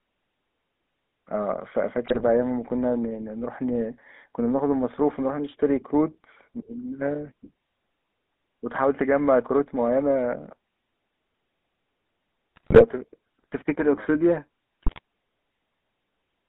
اه فا- فاكر بقى ايام ما كنا ن- ن- نروح ن... كنا بناخد المصروف ونروح نشتري كروت منها وتحاول تجمع كروت معينة لو تف- تفتكر اكسوديا